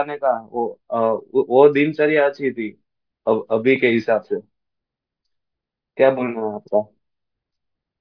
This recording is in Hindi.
जाने का वो अ, वो वो दिनचर्या अच्छी थी अब अभी के हिसाब से क्या बोलना है आपका